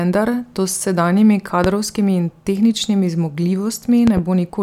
Vendar to s sedanjimi kadrovskimi in tehničnimi zmogljivostmi ne bo nikoli